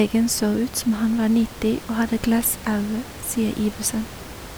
Legen så ut som han var 90 og hadde "glassaua", sier Iversen.